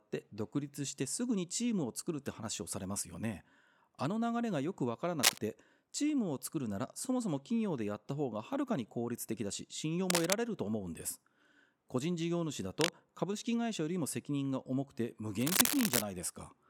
て独立してすぐにチームを作るって話をされますよね。あの流れがよくわからなくて、チームを作るならそもそも企業でやった方がはるかに効率的だし、信用も得られると思うんです。個人事業主だと株式会社よりも責任が重くて無限責任じゃないですか。